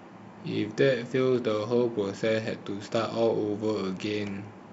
if that failed the whole process had to start all over again